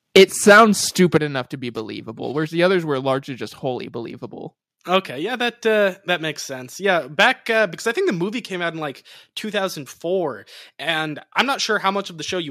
it sounds stupid enough to be believable, whereas the others were largely just wholly believable. Okay, yeah, that uh, that makes sense. Yeah, back uh, because I think the movie came out in like 2004, and I'm not sure how much of the show you